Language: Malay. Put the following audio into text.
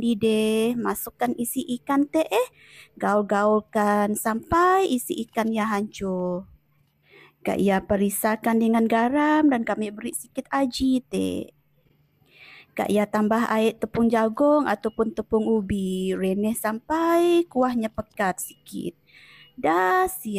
mendidih, masukkan isi ikan teh eh. Gaul-gaulkan sampai isi ikan ya hancur. Kak ya perisakan dengan garam dan kami beri sikit aji teh. Kak Ia ya, tambah air tepung jagung ataupun tepung ubi. Renis sampai kuahnya pekat sikit. Dah siap.